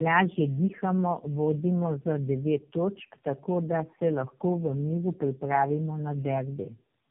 Lažje dihamo, vodimo za devet točk, tako da se lahko v miru pripravimo na derbi.